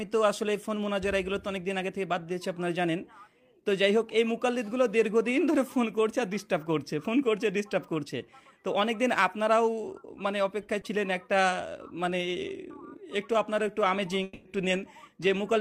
তো আসলে ফোন মোনাজারা এগুলো তো অনেকদিন আগে থেকে বাদ দিয়েছি আপনারা জানেন তো যাই হোক এই মুকাল্লিদগুলো দীর্ঘদিন ধরে ফোন করছে আর ডিস্টার্ব করছে ফোন করছে ডিস্টার্ব করছে তো অনেক দিন আপনারাও মানে অপেক্ষায় ছিলেন একটা মানে একটু আপনারা একটু আমেজিং একটু নেন যে